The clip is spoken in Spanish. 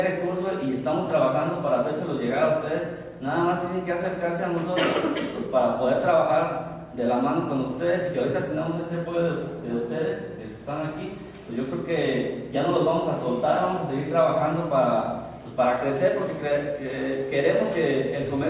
recursos y estamos trabajando para hacérselo llegar a ustedes, nada más tienen que acercarse a nosotros pues, para poder trabajar de la mano con ustedes. Y si ahorita tenemos este apoyo de, ustedes que están aquí, pues yo creo que ya no los vamos a soltar, vamos a seguir trabajando para, pues, crecer, porque queremos que el comercio